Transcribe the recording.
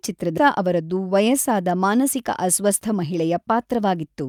ಚಿತ್ರದಲ್ಲಿ ಅವರದ್ದು ವಯಸ್ಸಾದ ಮಾನಸಿಕ ಅಸ್ವಸ್ಥ ಮಹಿಳೆಯ ಪಾತ್ರವಾಗಿತ್ತು.